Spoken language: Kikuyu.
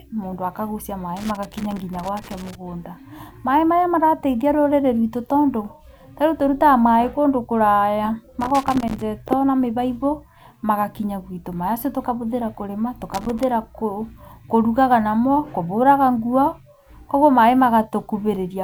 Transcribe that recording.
mũndũ akagucia maĩĩ magakinya nginya gwake mũgũnda maĩĩ maya marateithia rũrĩrĩ rwitũ tondũ rĩu tũrutaga maĩĩ kũndũ kũraya, magooka menjeto na mĩbaibũ magakinya gwitũ macio tũkavũthĩra kũrĩma tũkavũthĩra kũrũgaga namo, kũbũraga nguo, ũguo maĩĩ magatũkuvĩrĩria